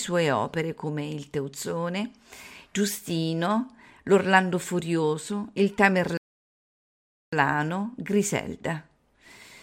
sue opere come il Teuzzone, Giustino, l'Orlando Furioso, il Tamerlano, Griselda.